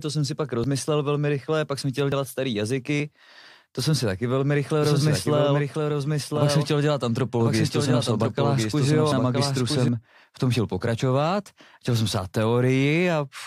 to jsem si pak rozmyslel velmi rychle, pak jsem chtěl dělat starý jazyky, to jsem si taky velmi rychle rozmyslel. A pak jsem chtěl dělat antropologii, to jsem napsal bakalářku, že jo, a na magistru jsem v tom chtěl pokračovat. Chtěl jsem psát teorii a